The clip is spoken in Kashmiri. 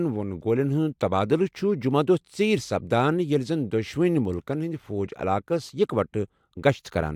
وو٘ن گولین ہُند تبادلہٕ چُھ جُمعہ دۄہ ژیرِ سپدان ییلہِ زن دۄشنونۍ مُلكن ہند فوج علاقس اِكوٹہٕ گشت كران